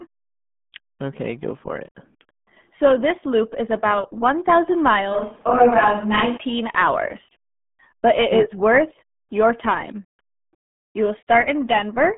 Okay, go for it. So this loop is about 1,000 miles or around 19 hours, but it hmm. is worth your time. You will start in Denver